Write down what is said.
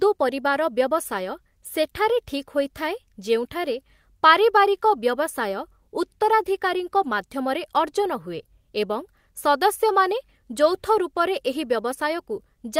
ପରିବାର ବ୍ୟବସାୟ' ସେଠାରେ ଠିକ୍ ହୋଇଥାଏ, ଯେଉଁଠାରେ 'ପାରିବାରିକ ବ୍ୟବସାୟ' ଉତ୍ତରାଧିକାରୀଙ୍କ ମାଧ୍ୟମରେ ଅର୍ଜନ ହୁଏ ଏବଂ ସଦସ୍ୟମାନେ ଯୌଥ ରୂପରେ ଏହି ବ୍ୟବସାୟକୁ